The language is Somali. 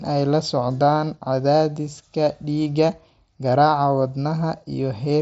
ay la socdaan cadaadiska dhiigga, garaaca wadnaha, iyo heerka